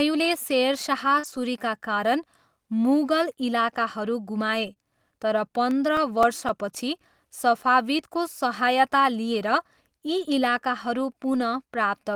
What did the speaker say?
हुमायूँले सेर शाह सुरीका कारण मुगल इलाकाहरू गुमाए, तर पन्ध्र वर्षपछि सफाविदको सहायता लिएर यी इलाकाहरू पुनः प्राप्त